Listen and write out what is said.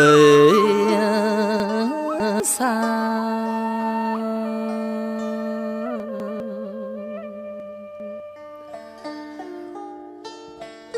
xa